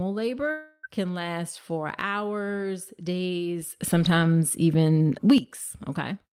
labor can last for hours, days, sometimes even weeks. Okay.